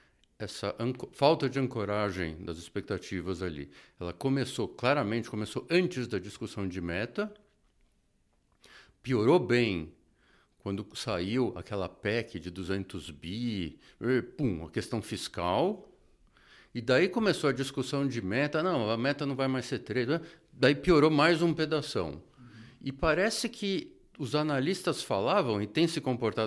essa falta de ancoragem das expectativas ali. Ela começou claramente, começou antes da discussão de meta, piorou bem quando saiu aquela PEC de 200 bi, e, pum, a questão fiscal. E daí começou a discussão de meta, não, a meta não vai mais ser 3, né? daí piorou mais um pedaço. Uhum. E parece que os analistas falavam e têm se comportado